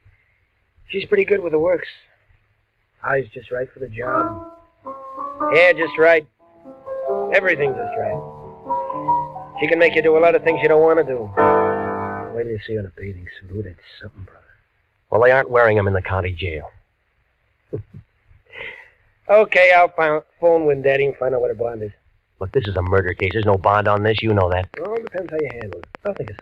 She's pretty good with the works. Eyes just right for the job. Hair just right. Everything just right. She can make you do a lot of things you don't want to do. Wait till you see her in a bathing suit. Ooh, that's something, brother. Well, they aren't wearing them in the county jail. okay, I'll phone Wendetti and find out what her bond is. Look, this is a murder case. There's no bond on this. You know that. Well, it depends how you handle it. I'll think of